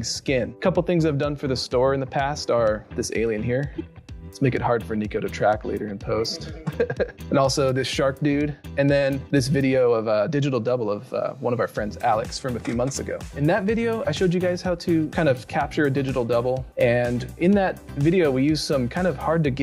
skin. A couple things I've done for the store in the past are this alien here. Let's make it hard for Nico to track later in post. and also this shark dude. And then this video of a uh, digital double of uh, one of our friends, Alex, from a few months ago. In that video, I showed you guys how to kind of capture a digital double. And in that video, we used some kind of hard to